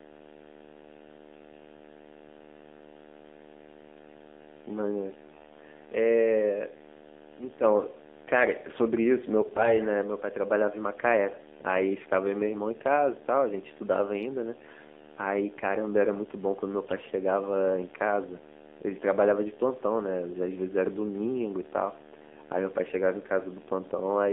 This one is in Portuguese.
Maneiro. É, então, cara, sobre isso, meu pai, né? Meu pai trabalhava em Macaé. Aí ficava eu e meu irmão em casa e tal, a gente estudava ainda, né? Aí, caramba, era muito bom quando meu pai chegava em casa. Ele trabalhava de plantão, né? Às vezes era domingo e tal. Aí meu pai chegava em casa do plantão, aí